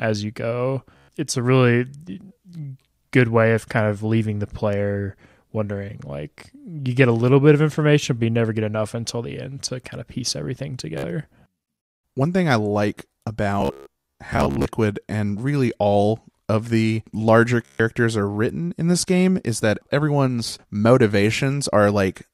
as you go. It's a really good way of kind of leaving the player wondering like you get a little bit of information but you never get enough until the end to kind of piece everything together one thing i like about how Liquid and really all of the larger characters are written in this game is that everyone's motivations are like